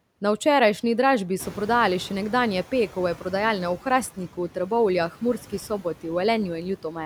Na včerajšnji dražbi so prodali še nekdanje Pekove prodajalne v Hrastniku, Trbovljah, Murski Soboti, Velenju in v Ljutomeru.